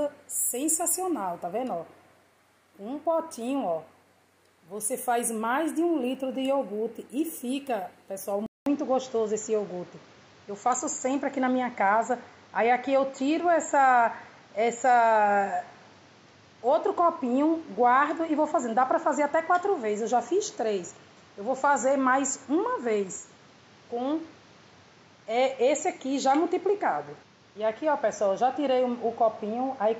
sensacional, tá vendo? Ó? Um potinho, ó, você faz mais de um litro de iogurte e fica, pessoal, muito gostoso esse iogurte. Eu faço sempre aqui na minha casa. Aí aqui eu tiro essa, essa outro copinho, guardo e vou fazendo. Dá para fazer até quatro vezes. Eu já fiz três. Eu vou fazer mais uma vez com é esse aqui já multiplicado. E aqui, ó, pessoal, já tirei o, o copinho. Aí